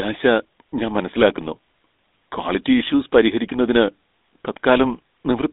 നിരാശ ഞാൻ മനസ്സിലാക്കുന്നു, ക്വാളിറ്റി ഇഷ്യൂസ് പരിഹരിക്കുന്നതിന് തത്കാലം